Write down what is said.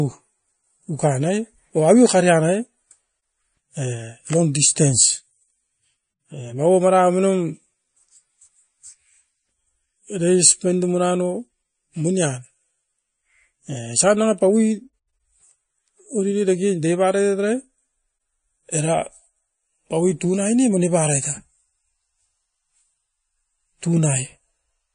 o ukain ai, erabio ukari anai u aveo karian ai. E eram distens, e naua para venon era isten da murano, menian. E saut nanga paui oriri dakin devariot e tarai, era paui tunai ne mani parait a, tunai